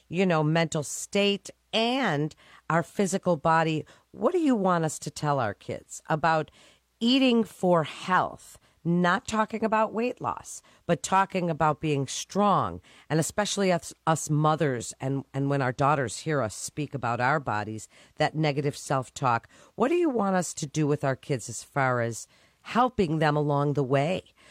you know, mental state and our physical body. What do you want us to tell our kids about eating for health? Not talking about weight loss, but talking about being strong. And especially us, us mothers, and, and when our daughters hear us speak about our bodies, that negative self talk. What do you want us to do with our kids as far as helping them along the way